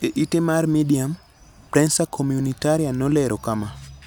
E ite mar Medium, Prensa Comunitaria nolero kama: